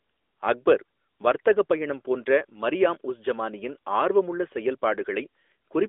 அக்பர், வர்த்தக பயணம் போன்ற மரியாம் உஸ் ஜமானியின் ஆர்வமுள்ள செயல்பாடுகளை